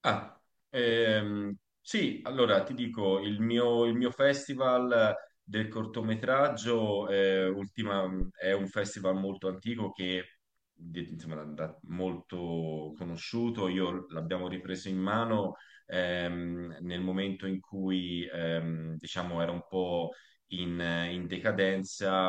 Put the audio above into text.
Ah, ehm, sì, allora ti dico, il mio, il mio festival del cortometraggio eh, ultima- mm, è un festival molto antico che di- insomma, da- da- molto conosciuto, io l'abbiamo ripreso in mano ehm, nel momento in cui ehm, diciamo era un po' in, in decadenza